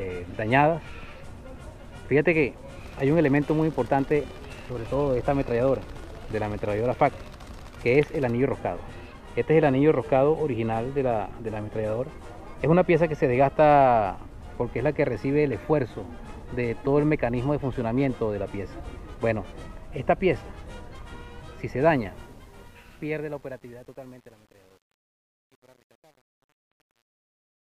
dañadas. Fíjate que hay un elemento muy importante, sobre todo de esta ametralladora, de la ametralladora FAC, que es el anillo roscado este es el anillo roscado original de la, ametralladora. Es una pieza que se desgasta porque es la que recibe el esfuerzo de todo el mecanismo de funcionamiento de la pieza. Bueno, esta pieza, si se daña, pierde la operatividad totalmente de la ametralladora. Y para rescatarla tendríamos nosotros que traerlo de Bélgica.